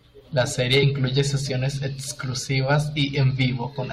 La serie incluye sesiones exclusivas y en vivo con